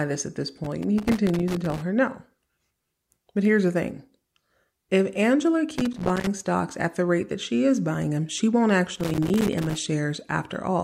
this at this point, and he continues to tell her no. But here's the thing if Angela keeps buying stocks at the rate that she is buying them, she won't actually need Emma's shares after all.